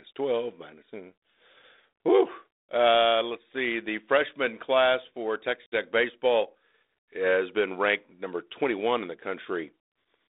twelve, minus. Uh, Uh, let's see the freshman class for Texas Tech baseball has been ranked number 21 in the country